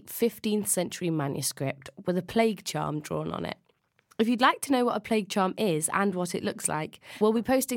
15th century manuscript with a plague charm drawn on it. If you'd like to know what a plague charm is and what it looks like, we'll be posting